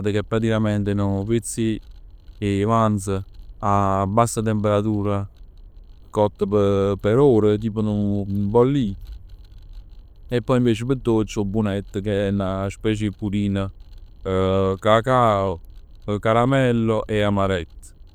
che è praticamente nu piezz 'e 'e manzo a bassa temperatura, cotto p' p' ore. Tipo nu bollit. E poj invece 'o bonet che è 'na specie 'e budino, cacao, caramello e amarett.